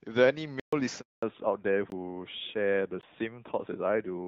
there any male listeners out there who share the same thoughts as I do